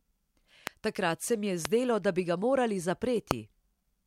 Takrat se mi je zdelo, da bi ga morali zapreti.